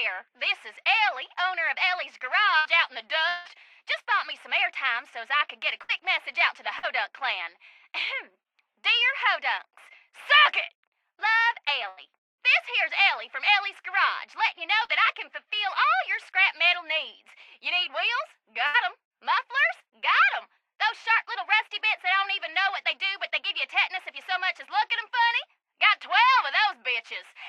there! This is Ellie, owner of Ellie's Garage out in the dust. Just bought me some airtime so's I could get a quick message out to the Hodunk clan. Dear Hodunks, suck it! Love, Ellie. This here's Ellie from Ellie's Garage, letting you know that I can fulfill all your scrap metal needs. You need wheels? Got 'em. Mufflers? Got 'em. Those sharp little rusty bits that don't even know what they do, but they give you tetanus if you so much as look at them funny? Got 12 of those bitches.